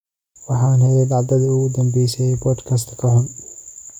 Waxaan helay dhacdadii ugu dambeysay ee podcast-ka xun